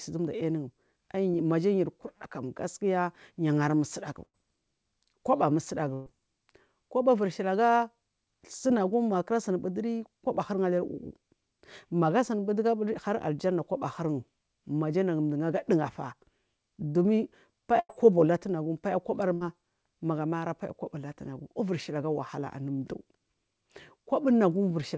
yusu ndu mdu yu anun anyi maja yuri kurda kam gaskiya sukuya yu agari musdagu koba musdagu koba ivuri shili aga sunagum magu kura suni buduri aja huri aliyar wuwu magu asun bu har aljana nduja hurungu maja nagu mdugu aga dugala dumin paya kobo latuna paya kobari ma magu maira paya kobo latunagum irur shili aga wahala anu mdunagum kobo nagum iviri shili